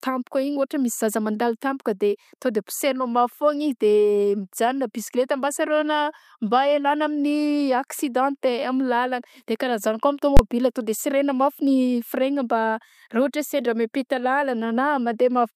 tampoka igny ôhatra misy zaza mandalo tampoka de to de poserinao mafy foagnan'izy de mijanona bisikileta mba sorôagna mba elagna amin'ny aksidante amy lalagna de karaha zagny kô amy tômôbila to de de seregna mafy gny frein-gna mba ra ôhatra hoe sendra miampita lalagna na mandeha mafy